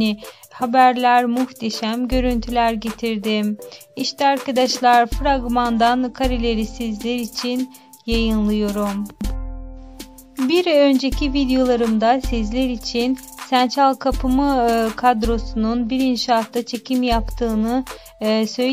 haberler, muhteşem görüntüler getirdim. İşte arkadaşlar fragmandan kareleri sizler için yayınlıyorum. Bir önceki videolarımda sizler için Sençal Kapımı e, kadrosunun bir inşaatta çekim yaptığını e,